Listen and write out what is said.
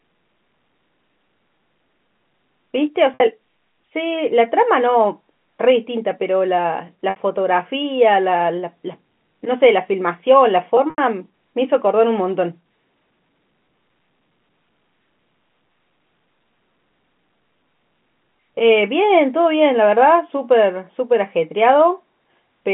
¿Viste? O sea, sí, la trama no, re distinta, pero la, la fotografía, la, la- la- no sé, la filmación, la forma, mm, me hizo acordar un montón. Eh, bien, todo bien, la verdad, súper, súper ajetreado,